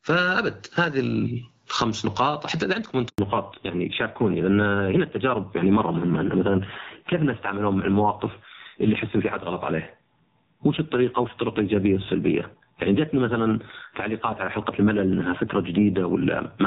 فابد هذه الخمس نقاط حتى اذا عندكم انتم نقاط يعني شاركوني لان هنا التجارب يعني مره مهمه انه مثلا كيف الناس يتعاملون مع المواقف اللي يحس في حد غلط عليه وش الطريقه وش الطرق الايجابيه والسلبيه يعني جتني مثلا تعليقات على حلقه الملل انها فكره جديده ولا